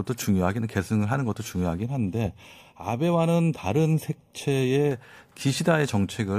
것도 중요하기는 계승을 하는 것도 중요하긴 한데 아베와는 다른 색채의 기시다의 정책을